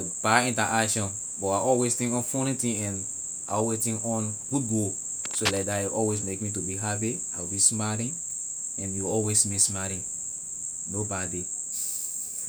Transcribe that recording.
bad interaction but I always think on funny thing and I always think on good goal so leh that it always make me to be happy I will be smiling and you will always see me smiling no bad day